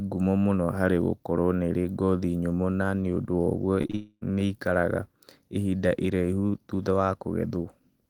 ngumo mũno hari gũkorũo na ngothi nyũmũ na nĩũndũ woguo nĩ ĩĩkaraga ihinda iraihu thutha wa kũgethũo